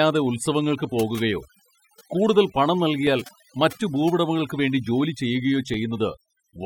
ഉത്സവങ്ങൾക്ക് പോകുകയോ, കൂടുതൽ പണം നൽകിയാൽ മറ്റ് ഭൂവുടമകൾക്ക് വേണ്ടി ജോലി ചെയ്യുകയോ ചെയ്യുന്നത്